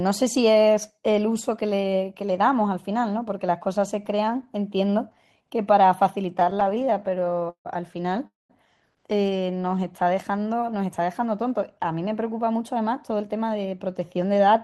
sé si es el uso que le, que le damos al final, ¿no? Porque las cosas se crean, entiendo, que para facilitar la vida, pero al final eh, nos está dejando, nos está dejando tontos. A mí me preocupa mucho además todo el tema de protección de datos